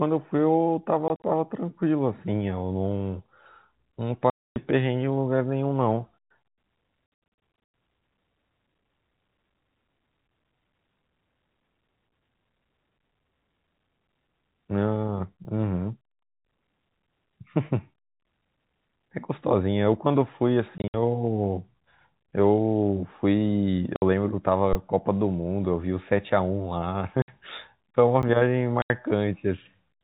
quando eu fui eu tava, tava tranquilo, assim, eu não, não passei perrengue em lugar nenhum, não. Ah, uhum. É gostosinha. Eu quando fui, assim, eu, eu fui, eu lembro, tava Copa do Mundo, eu vi o 7x1 lá. Foi uma viagem marcante, assim.